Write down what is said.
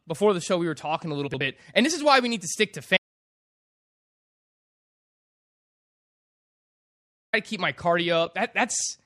before the show. We were talking a little bit, and this is why we need to stick to fantasy. to keep my cardio up. That- that's